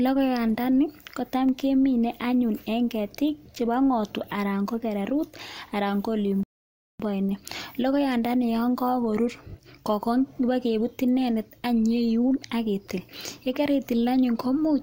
Logoyaandani kotam kemine anyun en keetik chebo ng'otwaa anan ko kereruut anan ko olimboo oinet. Logoyandani yon kakorur, ko Kong ibokebuute inendet ak inyon iun ak itil, Yan karitil anyun koimuch